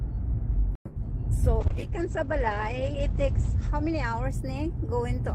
So, gikan sa Balay, it takes how many hours ni going to